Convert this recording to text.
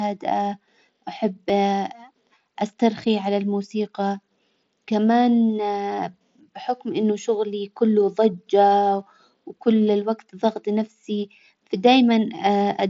الهادئة، أحب أسترخي على الموسيقى، كمان بحكم إنه شغلي كله ظجة وكل الوجت ظغط نفسي فدايما